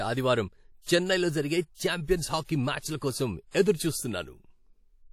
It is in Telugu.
ఆదివారం చెన్నైలో జరిగే ఛాంపియన్స్ హాకీ మ్యాచ్ల కోసం ఎదురుచూస్తున్నాను.